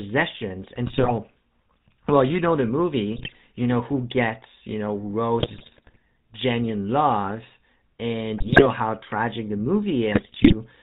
possessions. And so, well, you know the movie, you know who gets, you know, Rose's genuine love, and you know how tragic the movie is too.